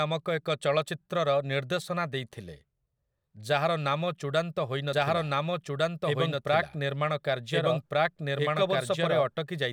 ନାମକ ଏକ ଚଳଚ୍ଚିତ୍ରର ନିର୍ଦ୍ଦେଶନା ଦେଇଥିଲେ, ଯାହାର ନାମ ଚୂଡ଼ାନ୍ତ ହୋଇ ନଥିଲା ଏବଂ ପ୍ରାକ୍‌ନିର୍ମାଣ କାର୍ଯ୍ୟର ଏକ ବର୍ଷ ପରେ ଅଟକି